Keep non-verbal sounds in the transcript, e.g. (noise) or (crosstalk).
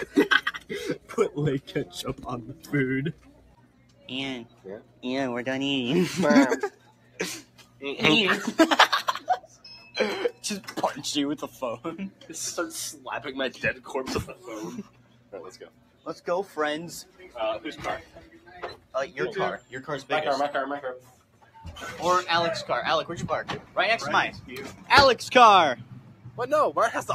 (laughs) Put like ketchup on the food. And yeah. yeah, we're done eating. (laughs) Just punch you with the phone. Just start slapping my dead corpse with the phone. Alright, let's go. Let's go, friends. Uh, whose car? Uh, your, your car. Your car's biggest. My car, my car, my car. Or Alex car. Alec, would you park? Right next right to mine. Alex car. But no, Mark has the